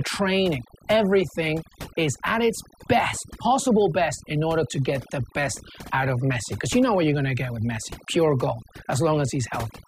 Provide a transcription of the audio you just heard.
training, everything is at its best, possible best, in order to get the best out of Messi. Because you know what you're going to get with Messi pure gold, as long as he's healthy.